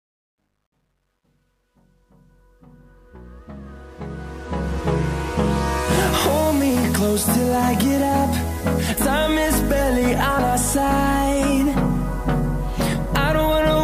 close till I get up Time is barely on our side I don't wanna